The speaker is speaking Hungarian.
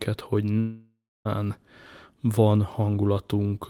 hogy nem igazán van hangulatunk